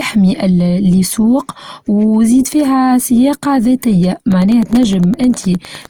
يحمى اللي يسوق ويزيد فيها سياقة ذاتية معناها تنجم أنتى